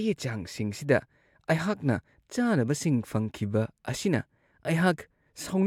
ꯆꯦ-ꯆꯥꯡꯁꯤꯡꯁꯤꯗ ꯑꯩꯍꯥꯛꯅ ꯆꯥꯅꯕꯁꯤꯡ ꯐꯪꯈꯤꯕ ꯑꯁꯤꯅ ꯑꯩꯍꯥꯛ